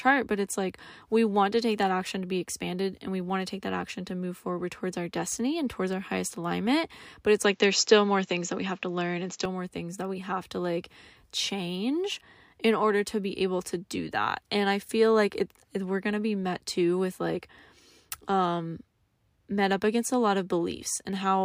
chart, but it's like we want to take that action to be expanded and we want to take that action to move forward towards our destiny and towards our highest alignment, but it's like there's still more things that we have to learn and still more things that we have to like change in order to be able to do that. And I feel like it, it we're going to be met too with like um met up against a lot of beliefs and how